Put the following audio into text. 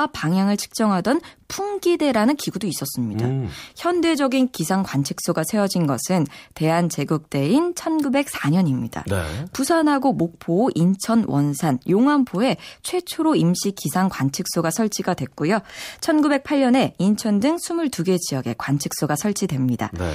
방향을 측정하던 풍기대라는 기구도 있었습니다. 음. 현대적인 기상 관측소가 세워진 것은 대한제국대인 1904년입니다. 네. 부산하고 목포, 인천, 원산, 용안포에 최초로 임시 기상 관측소가 설치가 됐고요. 1908년에 인천 등 22개 지역에 관측소가 설치됩니다. 네.